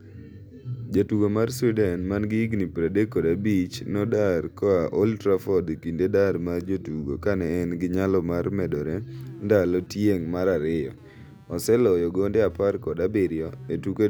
Jatugo mar Sweden mangi gi higni 35 no dar koa Old Trafford kinde dar mar jotugo kane en gi nyalo mar medore ndalo tieng' mar ariyo. oseloyo gonde apar kod abiriyo e tuke